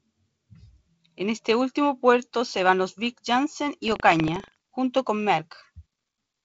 En este último puerto se van los Bic Janssen y Ocaña, junto con Merckx.